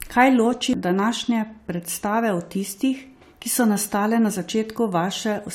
Kaj loči današnje predstave od tistih, ki so nastale na začetku vaše